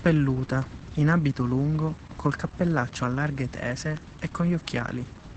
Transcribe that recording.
Capelluta, in abito lungo, col cappellaccio a larghe tese e con gli occhiali.